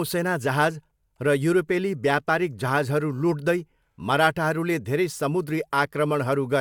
नौसेना जहाज र युरोपेली व्यापारिक जहाजहरू लुट्दै, मराठाहरूले धेरै समुद्री आक्रमणहरू